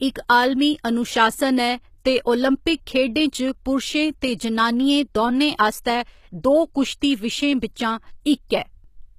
इक आलमी अनुशासन ऐ ते ओलंपिक खेढें च पुरशें ते जनानियें दौनें आस्तै दो कुश्ती विशें बिच्चा इक ऐ।